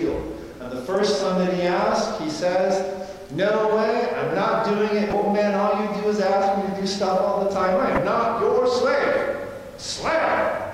field, and the first son that he asked, he says, no way, I'm not doing it. Old man, all you do is ask me to do stuff all the time. I am not your slave. Slam!